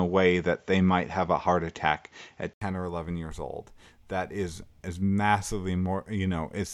a way that they might have a heart attack at 10 or 11 years old that is is massively more you know it's